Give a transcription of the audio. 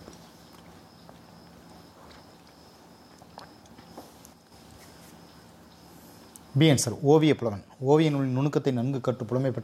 B answer ஓவிய புலவன் ஓவிய நூலின் நுணுக்கத்தை நன்கு கற்று புலமை பெற்ற